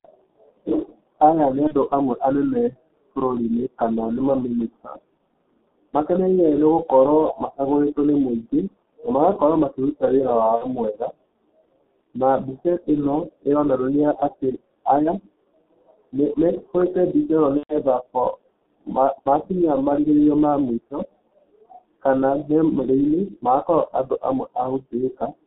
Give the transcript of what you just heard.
Aya nĩ andũ amwe anene bũrũri-inĩ kana nĩ ma minister. Makeneire nĩgũkorwo macagũrĩtwo nĩ mũingĩ na magakorwo makĩruta wĩra wao mwega. Na mbica ĩno ĩronereria atĩ aya, nĩmehũrĩte mbica andũ nĩgetha makinya marigĩrĩria ma mũico kana memory -nĩ magakorwo andũ amwe a gũtĩĩka